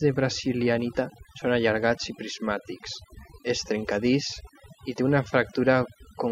de brasilianita són allargats i prismàtics, és trencadís i té una fractura